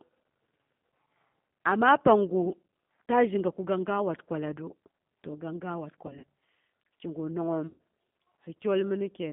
amma panggu ta zhega ko kang ga wato kwalatru to kang ga wat kwalat kiga nongngoom hi kyolminu kenan.